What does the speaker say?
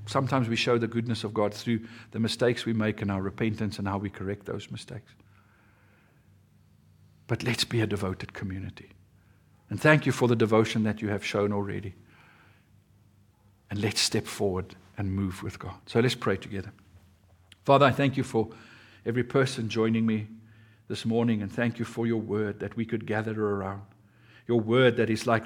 sometimes we show the goodness of God through the mistakes we make and our repentance and how we correct those mistakes. But let's be a devoted community. And thank you for the devotion that you have shown already. And let's step forward and move with God. So let's pray together. Father, I thank you for every person joining me this morning, and thank you for your word that we could gather around. Your word that is like